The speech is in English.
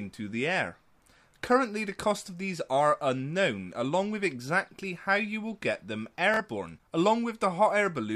into the air. Currently, the cost of these are unknown, along with exactly how you will get them airborne. Along with the hot air balloon,